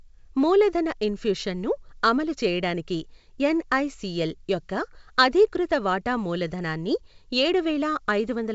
మూలధన ఇన్ఫ్యూషన్ను అమలు చేయడానికి ఎన్ఐసిఎల్ యొక్క అధీకృత వాటా మూలధనాన్ని ఏడు వేల ఐదు వందల